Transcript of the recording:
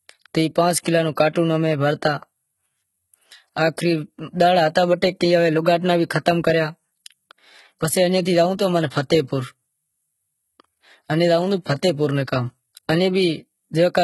پانس کلاں رو کارٹون امیں بھرتا، پسے اینے تھے زائوں امیں فتحپور انیں بھی